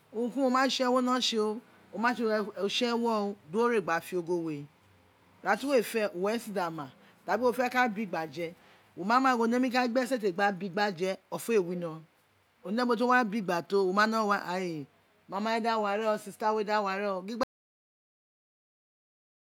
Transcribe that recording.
uran ki uran mi tse wo no tse o o ma utse ewo di wo re gna ra fe ogho we ra tiwe fe uwo e si gba je wo ma ma gin wo nemi ka gbe esete gba bi gba bi gba fe ofo ei wino of o ne ubo ti wo wa bi gba to wo ma wino wa ain e mama we da wa reb sister we da wa ren o gin gbe